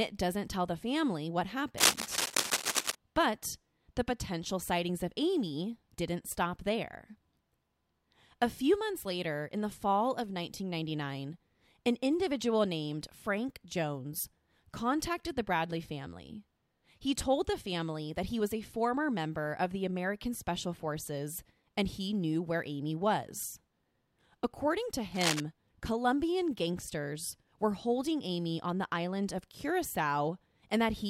it doesn't tell the family what happened. But the potential sightings of Amy didn't stop there. A few months later, in the fall of 1999, an individual named Frank Jones contacted the Bradley family. He told the family that he was a former member of the American Special Forces and he knew where Amy was. According to him, Colombian gangsters were holding Amy on the island of Curacao and that he's